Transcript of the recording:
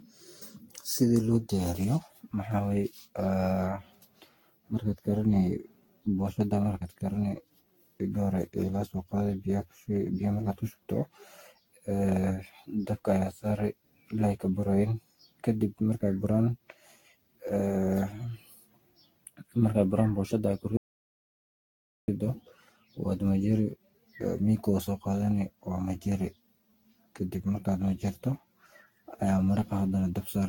Sidi loo doyaariyo waxaa waye marka hore biya ayaa soo qaadi dabka ayaa saari boshada ayaa kadib waa majiiri kadib ayaa kadajin kadib